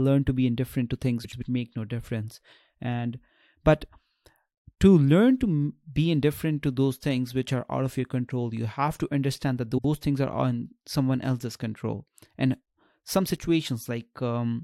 learn to be indifferent to things which make no difference and but to learn to be indifferent to those things which are out of your control you have to understand that those things are on someone else's control and some situations like um,